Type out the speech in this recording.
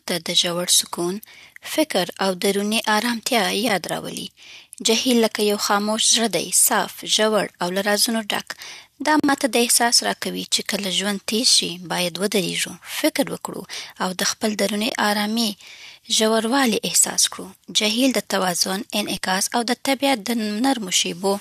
ته د ژور سکون، فکر او درونۍ ارامتیا یاد راولي. جهیل لکه یو خاموش زړه دی، صاف، ژور، او له رازونو ډک. دا ما ته دا احساس راکوي چې کله ژوند تیز شي، باید ودرېږو، فکر وکړو، او د خپل دروني ارامۍ ژوروالی احساس کړو. جهیل د توازن، انعکاس او د طبیعت د نرمو شیبو